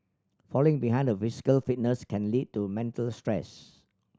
falling behind in physical fitness can lead to mental stress